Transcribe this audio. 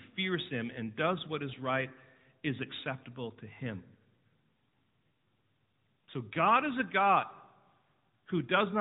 fears him and does what is right is acceptable to him. So God is a God who does